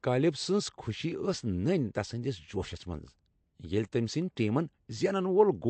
Caleb سنز خوشی ٲس نٔنۍ تسٕندس جوشس منٛز ییٚلہ تٔمۍ سٕنٛدۍ ٹیمن زینن وول